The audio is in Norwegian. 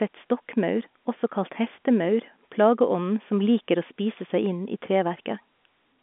sett stokkmaur, også kalt hestemaur, plageånden som liker å spise seg inn i treverket?